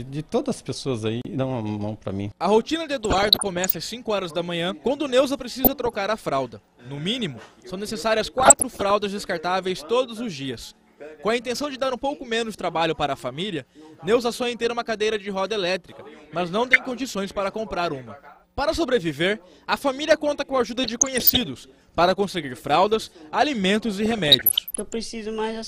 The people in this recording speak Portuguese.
de, todas as pessoas aí e dá uma mão para mim. A rotina de Eduardo começa às 5 horas da manhã, quando Neuza precisa trocar a fralda. No mínimo, são necessárias quatro fraldas descartáveis todos os dias. Com a intenção de dar um pouco menos trabalho para a família, Neuza sonha em ter uma cadeira de roda elétrica, mas não tem condições para comprar uma. Para sobreviver, a família conta com a ajuda de conhecidos, para conseguir fraldas, alimentos e remédios. Eu preciso mais